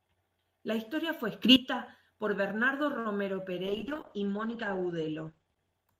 La historia fue escrita por Bernardo Romero Pereiro y Mónica Agudelo.